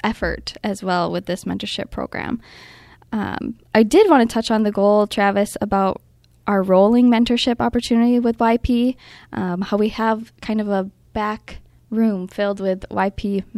effort as well with this mentorship program. Um, I did want to touch on the goal, Travis, about our rolling mentorship opportunity with YP, um, how we have kind of a back room filled with YP